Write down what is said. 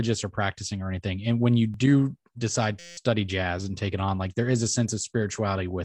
religious or practicing or anything, and when you do decide study jazz and take it on, like there is a sense of spirituality with